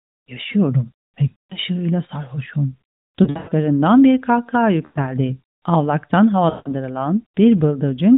Yaşıyorum ve ışığıyla sarhoşum Dudaklarından bir kahkaha yükseldi. Avlaktan havalandırılan bir bıldırcın